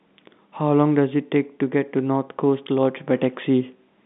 How Long Does IT Take to get to North Coast Lodge By Taxi